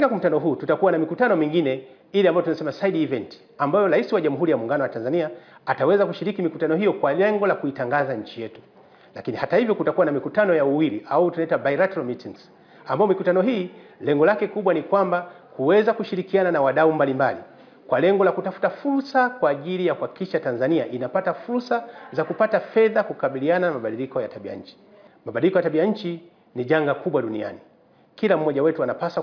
mkutano huu tutakuwa na mikutano mingine ile ambayo tunasema side event, ambayo Rais wa Jamhuri ya Muungano wa Tanzania ataweza kushiriki mikutano hiyo kwa lengo la kuitangaza nchi yetu. Lakini hata hivyo kutakuwa na mikutano ya uwili au tunaita bilateral meetings, ambayo mikutano hii lengo lake kubwa ni kwamba kuweza kushirikiana na wadau mbalimbali kwa lengo la kutafuta fursa kwa ajili ya kuhakikisha Tanzania inapata fursa za kupata fedha kukabiliana na mabadiliko ya tabia nchi. Mabadiliko ya tabia nchi ni janga kubwa duniani kila mmoja wetu anapaswa